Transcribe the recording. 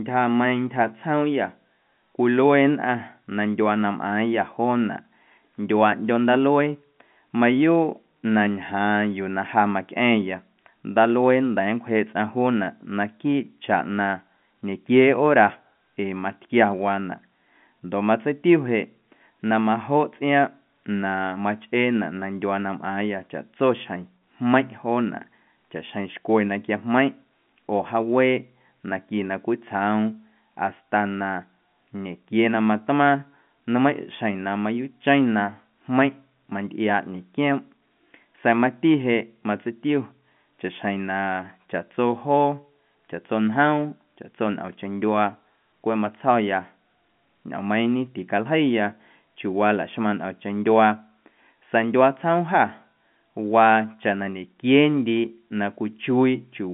Ntyjameiiⁿ ntyja tsjoomyâ cwilue nnꞌaⁿ na ndyuaa na mꞌaaⁿyâ joonaꞌ ndyuaa ꞌndyoo ndaaluee mayuu na ñjaaⁿ yuu na ja macꞌa̱ⁿya ndaluee nnda̱a̱ nncwjeeꞌ tsꞌaⁿ juunaꞌ naquiiꞌ chaꞌ na ñequiee hora ee matquia waanaꞌ ndoꞌ matseitiu jeꞌ na majoꞌ tsꞌiaaⁿꞌ na machꞌeenaꞌ na ndyuaa na mꞌaaⁿyâ chaꞌtso xjeⁿ jmeiⁿꞌ joonaꞌ chaꞌxjeⁿ xcwe na quiaajmeiⁿꞌ oo jaaweeꞌ na qui na cwiitsjoom hasta na ñequiee na matmaaⁿ nmeiⁿꞌ xjeⁿ na mayuuꞌcheⁿ na jmeiⁿꞌ mantꞌiaaꞌ ñequioomꞌ sa̱a̱ mati jeꞌ masteitiu chaꞌxjeⁿ na chaꞌtso joo, chaꞌtso njoom, chaꞌtso ntꞌomcheⁿ ndyuaa cweꞌ matsjo̱ya ñꞌoommeiiⁿñe ticaljeiya chiuwaa laxmaⁿ ntꞌomcheⁿ ndyuaa sa̱a̱ ndyuaa tsjoom jâ waa chaꞌ na ñequiee ndiiꞌ na cwichuiiꞌ